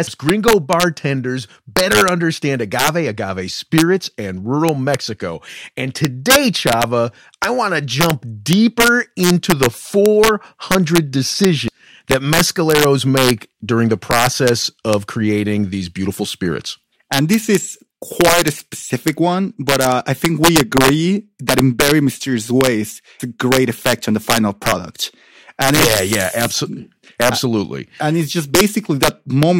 gringo bartenders better understand agave, agave spirits, and rural Mexico. And today, Chava, I want to jump deeper into the 400 decisions that mezcaleros make during the process of creating these beautiful spirits. And this is quite a specific one, but uh, I think we agree that in very mysterious ways, a great effect on the final product. And yeah, yeah, absolutely, absolutely. And it's just basically that moment